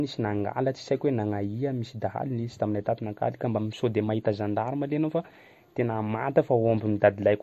nisy nangalatsy tsy haiko hoe nagnaia misy dahalo nilitry taminay tato nankaly ka mba m- sao de mahita gendarme lihy anao fa tena maty aho fa ombin'ny dadilahiko